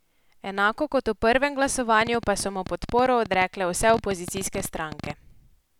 Enako kot v prvem glasovanju, pa so mu podporo odrekle vse opozicijske stranke.